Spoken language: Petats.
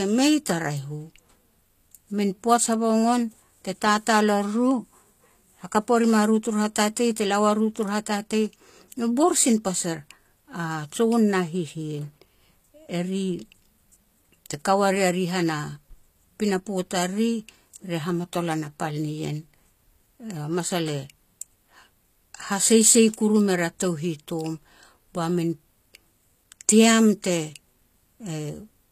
mei ta raeh u. Min poaj habogon te tatal ua riru, te hakap ua rim a ru turu hatatei te la ua riru turu hatatei, bor sin pas er, a jon na hihin. Eri, te ka ua ria ri tara pinapo tariri, re hamatolan a pal nien, a masal e-e haseisei kuru mer a tou hitom, ba min tiam te e